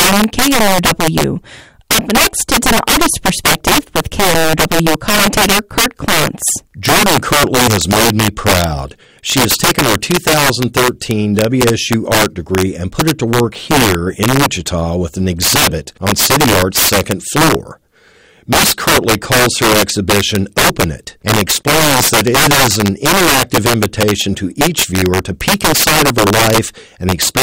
KMUW. Up next, it's an artist's perspective with KMUW commentator Kurt Klontz. Jordan Kirtley has made me proud. She has taken her 2013 WSU art degree and put it to work here in Wichita with an exhibit on City Art's second floor. Miss Kirtley calls her exhibition Open It and explains that it is an interactive invitation to each viewer to peek inside of her life and experience